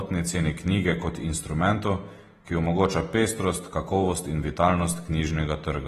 enotni ceni knjige kot instrumentu, ki omogoča pestrost, kakovost in vitalnost knjižnega trga.